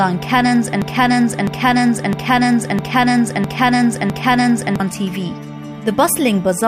cannons announcing on TV. The bustling bazaars